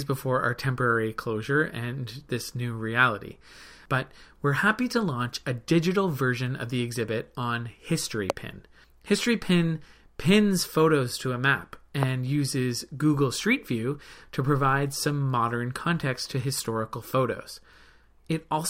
before our temporary closure and this new reality. But we're happy to launch a digital version of the exhibit on Historypin. History Pin pins photos to a map and uses Google Street View to provide some modern context to historical photos. It also